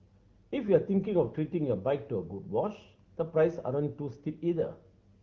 if you're thinking of treating your bike to a good wash the price aren't too steep either